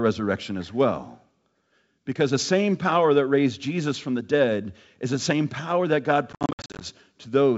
resurrection as well. Because the same power that raised Jesus from the dead is the same power that God promises to those